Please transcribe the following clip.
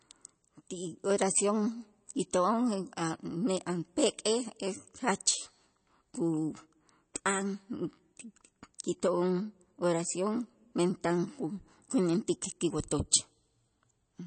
Ti oración y to'on a' pek'ej jach kut'an kito'on oraciónn men tan ku- kumentik kiwotoch.